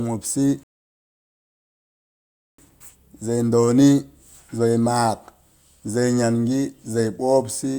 mwopsi, zai dani, zai maak, zai nyangi, zai ɓwopsi,